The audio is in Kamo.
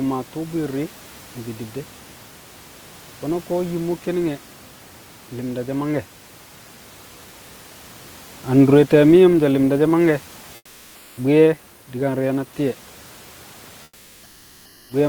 maa tṵṵ bwi̱i̱r di̱, ni̱bi̱ di̱b de̱. Fo̱no̱ yim wu̱ ki̱ni̱ng e̱, li̱mda she̱ mangke̱. A ndure te̱e̱ mi̱ nye̱ so̱ li̱mda she̱ mangke̱? Bwi̱ye̱ di̱ ka rena ti̱ye̱. Bwi̱ye̱